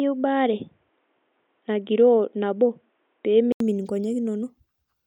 baare nagiroo nabo pee meimin nkonyek inono.